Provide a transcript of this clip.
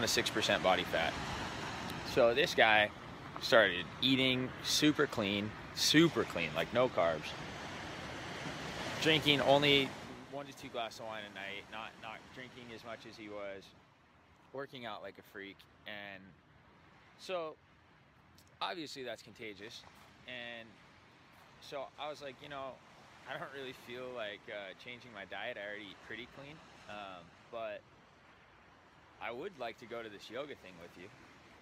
to 6% body fat. So this guy started eating super clean, super clean, like no carbs. Drinking only one to two glasses of wine a night, not not drinking as much as he was, working out like a freak, and so obviously that's contagious. And so I was like, you know, I don't really feel like uh, changing my diet. I already eat pretty clean, um, but I would like to go to this yoga thing with you.